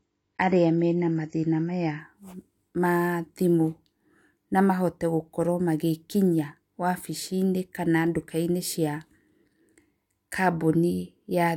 arĩa mena mathĩna maya ma thimũ namahote gũkorwo magĩkinyia wabici-inĩ kana nduka-inĩ cia kambuni ya